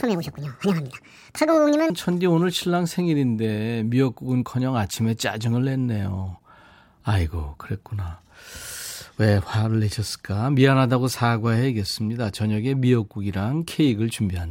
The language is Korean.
처음에 오셨군요. 환영합니다. 8050님은 천디 오늘 신랑 생일인데 미역국은커녕 아침에 짜증을 냈네요. 아이고 그랬구나. 왜 화를 내셨을까? 미안하다고 사과해야겠습니다. 저녁에 미역국이랑 케이크를 준비한다고요.